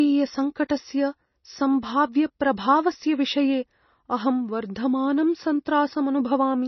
वित्तीयसङ्कटस्य सम्भाव्यप्रभावस्य विषये अहं वर्धमानं सन्त्रासम् अनुभवामि।